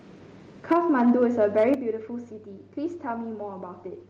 Kathmandu is a very beautiful city please tell me more about it